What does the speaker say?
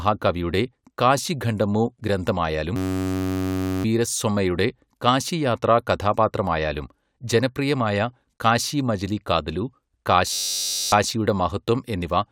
മഹാകവിയുടെ കാശിഖണ്ഡമു ഗ്രന്ഥമായാലും, വീരസ്വമയ്യുടെ കാശി യാത്രാ കഥാപാത്രമായാലും, ജനപ്രിയമായ കാശി മജിലി കാതലു, കാശി, കാശിയുടെ മഹത്വം എന്നിവ